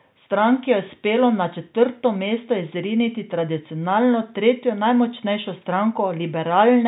Stranki je uspelo na četrto mesto izriniti tradicionalno tretjo najmočnejšo stranko, liberalne